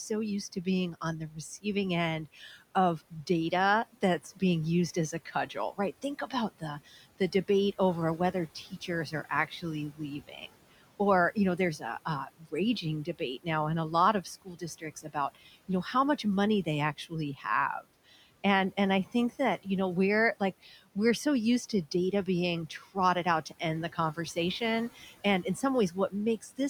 so used to being on the receiving end of data that's being used as a cudgel, right? Think about the the debate over whether teachers are actually leaving or, you know, there's a, a raging debate now in a lot of school districts about, you know, how much money they actually have. And and I think that, you know, we're like we're so used to data being trotted out to end the conversation. And in some ways what makes this